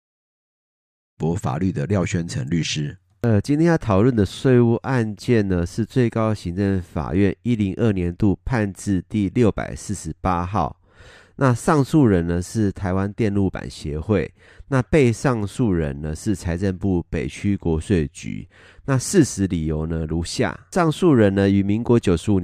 公司包，我是李博法律的廖宣成律师。呃，今天要讨论的税务案件呢，是最高行政法院一零二年度判字第六百四十八号。那上诉人呢是台湾电路板协会，那被上诉人呢是财政部北区国税局。那事实理由呢？如下：上诉人呢，于民国九十五